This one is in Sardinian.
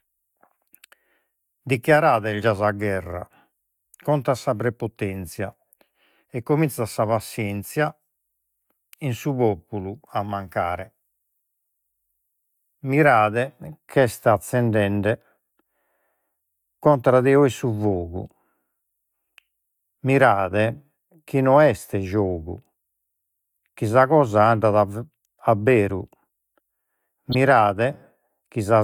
Dichiarada est già sa gherra contra de sa prepotenzia, e cominzat sa pascenscia in su populu mancare. Mirade ch'est azzendende contra de ois su fogu. Mirade chi non est giogu, chi sa cosa andat abberu. Mirade chi sas